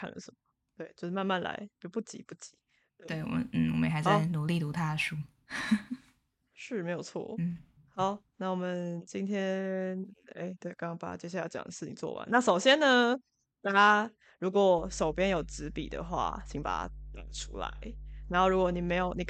看了什么。对，就是慢慢来，就不急不急。对我们，嗯，我们还在努力读他的书，是没有错。嗯，好，那我们今天，哎，对，刚刚把接下来讲的事情做完。那首先呢，大家如果手边有纸笔的话，请把它拿出来。然后，如果你没有，你